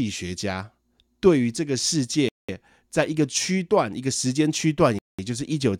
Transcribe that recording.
学家对于这个世界，在一个区段、一个时间区段，也就是一九